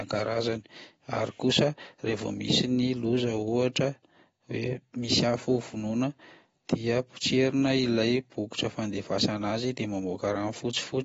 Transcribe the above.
isan-karazany, ary kosa raha vao misy ny loza ohatra hoe misy afo ho vonoina dia potserina ilay bokotra fandefasana azy de mamoaka rano fotsifotsy